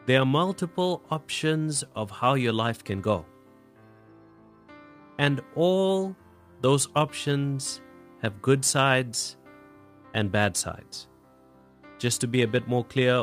There are multiple options of how your life can go. And all those options have good sides and bad sides. Just to be a bit more clear,